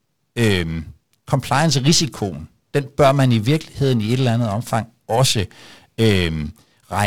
øh, compliance-risikoen, den bør man i virkeligheden i et eller andet omfang også øh,